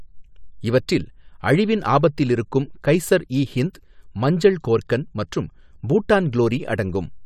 இவற்றில் அழிவின் ஆபத்தில் இருக்கும் கைசர் இ ஹிந்த், மஞ்சள் கோர்கன் மற்றும் பூட்டான் க்லோரி அடங்கும்.